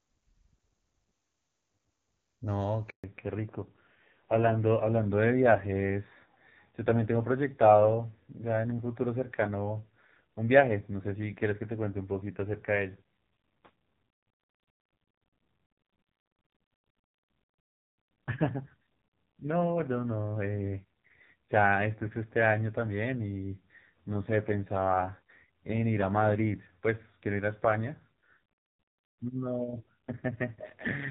no, qué, qué rico. Hablando, hablando de viajes, yo también tengo proyectado ya en un futuro cercano un viaje. No sé si quieres que te cuente un poquito acerca de ello. No, yo no. eh, ya este es este año también y no sé, pensaba en ir a Madrid. Pues quiero ir a España. No.